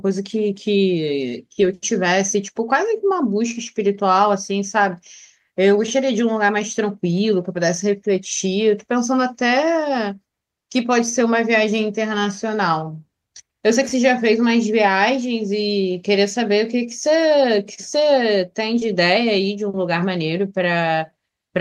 coisa que, que, que eu tivesse, tipo, quase que uma busca espiritual, assim, sabe? Eu gostaria de um lugar mais tranquilo, que eu pudesse refletir. Eu tô pensando até que pode ser uma viagem internacional. Eu sei que você já fez umas viagens e queria saber o que que você, que você tem de ideia aí de um lugar maneiro para para